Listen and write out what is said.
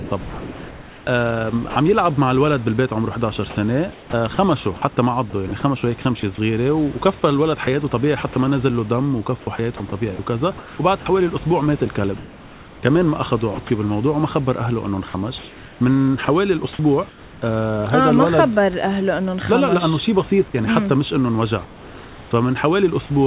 طبعا يعني عم يلعب مع الولد بالبيت عمره 11 سنه آه، خمشه حتى ما عضه يعني خمشه هيك خمشه صغيره وكفى الولد حياته طبيعي حتى ما نزل له دم وكفوا حياتهم طبيعي وكذا وبعد حوالي الاسبوع مات الكلب كمان ما اخذوا عطيه بالموضوع وما خبر اهله انه انخمش من حوالي الاسبوع آه هذا آه الولد ما خبر اهله انه انخمش لا لا لانه شيء بسيط يعني حتى م. مش انه انوجع فمن حوالي الاسبوع